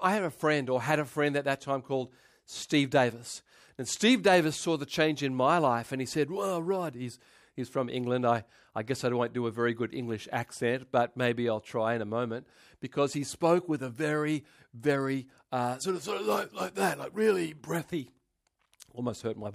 I had a friend or had a friend at that time called Steve Davis. And Steve Davis saw the change in my life and he said, Well, Rod, he's, he's from England. I, I guess I won't do a very good English accent, but maybe I'll try in a moment because he spoke with a very, very uh, sort of, sort of like, like that, like really breathy. Almost hurt my